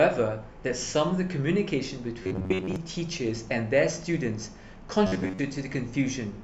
however that some of the communication between Whitley teachers and their students contributed to the confusion